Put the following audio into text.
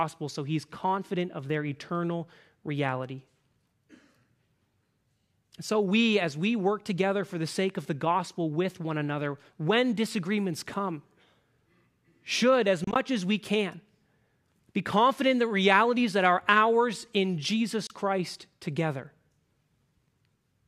gospel. So he's confident of their eternal reality. So, we, as we work together for the sake of the gospel with one another, when disagreements come, should, as much as we can, be confident that realities that are ours in Jesus Christ together.